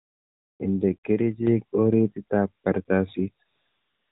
Inde kerichek oritab kartasit.